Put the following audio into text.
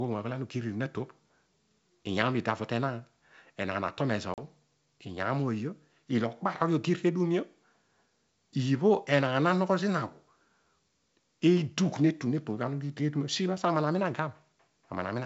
iyaam idi tavo tenaan. Enaan ato mezobho, iyaam ooyio. Ìlo gir tedumilo, ibho enaan na nogho zina edagh netu ne pugha. kbha ana usirious. Tman ani nagam, aman ami na